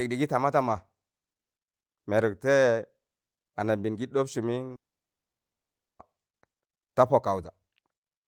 ɗịgɗịgị tama tama mẹrụg tẹịyẹ anambịịn gị ɗọp sụmịn ta pọ kaụja